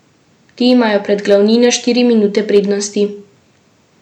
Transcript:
Ti imajo pred glavnino štiri minute prednosti.